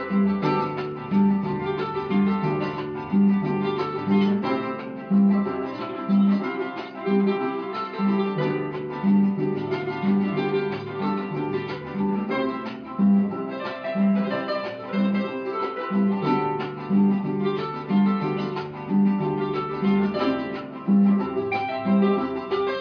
Thank you.